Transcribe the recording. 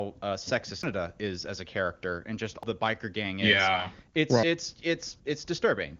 uh, sexist Kaneda is as a character and just the biker gang is. Yeah, it's right. it's it's it's disturbing.